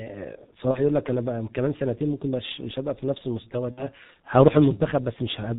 آه، صلاح يقول لك انا بقى كمان سنتين ممكن مش مش هبقى في نفس المستوى هروح المنتخب بس مش هبقى